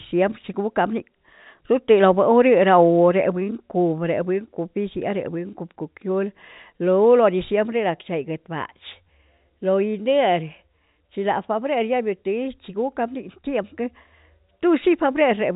diciembre koꞌokamniꞌ, yoꞌoteloꞌo bawderau rewinkob rewinkokisia rewinkokokiol lo urno diciembre yeche yetbaꞌa, lo yiner chda febrer yebertech chigokami siemprkeꞌe tusiꞌi febrer